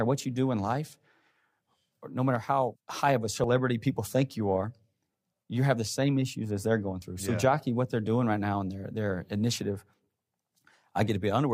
what you do in life, no matter how high of a celebrity people think you are, you have the same issues as they're going through. So yeah. Jockey, what they're doing right now in their their initiative, I get to be an underwear